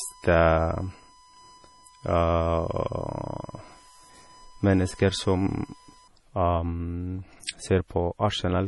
fleste mennesker som ser på